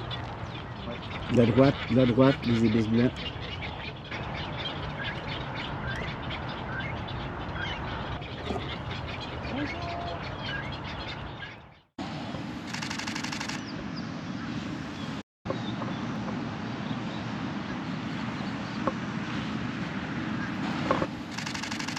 De droite, la droite, les ibis blancs.